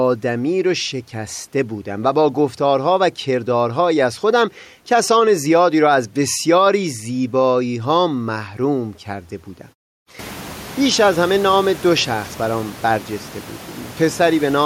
آدمی رو شکسته بودم و با گفتارها و کردارهایی از خودم کسان زیادی رو از بسیاری زیبایی ها محروم کرده بودم بیش از همه نام دو شخص برام برجسته بود پسری به